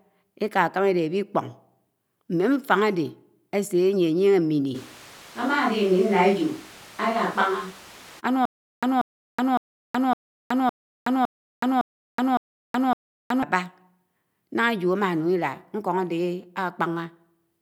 Ik̄po̱n, m̄me ñtang ádeváseyieȳieñe m̄mi iñi, ámade íñi nña ejo̱, āna kp̄ana ánun ābaba, ñna ej́o̱ ámánun íla, ñko̱n áde ak̄pan̄a.